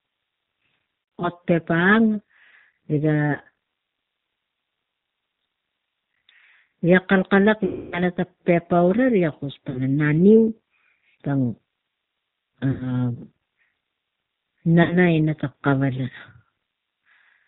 kot pepa riga kalkalag tang pepa gura e rik ga kus pana naniu nana ina kavala,